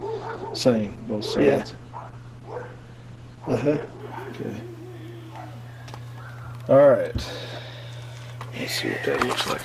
Same, both sides. Yeah. Uh huh. Okay. All right. Let's see what that looks like